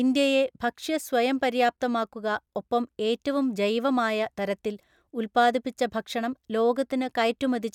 ഇന്ത്യയെ ഭക്ഷ്യ സ്വയം പര്യാപ്തമാക്കുക ഒപ്പം ഏറ്റവും ജൈവമായ തരത്തില്‍ ഉല്‍പ്പാദിപ്പിച്ച ഭക്ഷംണം ലോകത്തിന് കയറ്റുമതി